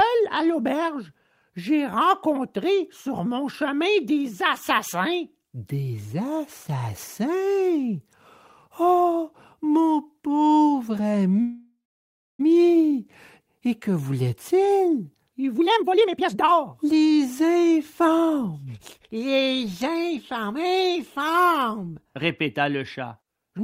à l'auberge, j'ai rencontré sur mon chemin des assassins. Des assassins? Oh, mon pauvre ami! Et que voulait-il? Il voulait me voler mes pièces d'or. Les infâmes. Les infâmes, infâmes, répéta le chat. Je